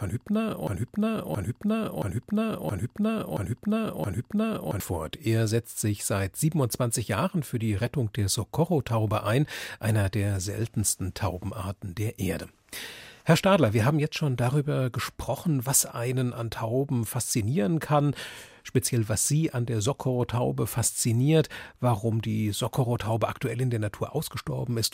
Hübner und Frankfurt. Er setzt sich seit 27 Jahren für die Rettung der Socorro-Taube ein, einer der seltensten Taubenarten der Erde. Herr Stadler, wir haben jetzt schon darüber gesprochen, was einen an Tauben faszinieren kann speziell was Sie an der Sokorotaube fasziniert, warum die Sokorotaube aktuell in der Natur ausgestorben ist